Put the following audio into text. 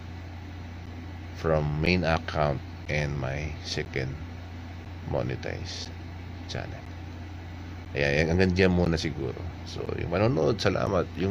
from main account and my second monetized channel. Kaya hanggang dyan muna siguro. So, yung manonood, salamat. Yung